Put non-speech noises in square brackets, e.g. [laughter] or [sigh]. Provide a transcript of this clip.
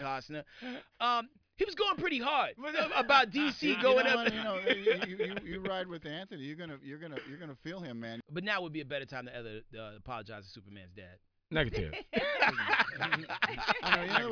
Costner. Um, he was going pretty hard about DC going know, up. You, know, you, you, you, ride with Anthony, you're gonna you're gonna you're gonna feel him, man. But now would be a better time to ever uh, apologize to Superman's dad. Negative. [laughs] I know, you know, there